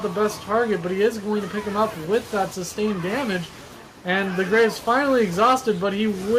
the best target, but he is going to pick him up with that sustained damage. And the Graves finally exhausted, but he will